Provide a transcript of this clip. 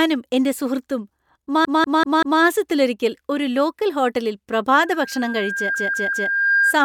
ഞാനും എന്‍റെ സുഹൃത്തും മാസത്തിലൊരിക്കൽ ഒരു ലോക്കൽ ഹോട്ടലിൽ പ്രഭാതഭക്ഷണം കഴിച്ച്